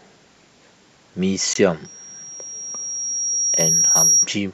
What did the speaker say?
Mee Siam and Hum Chim